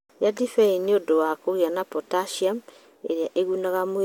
Iria ndibei nĩ ũndũ wa kũgĩa na potassium, ĩrĩa ĩgunaga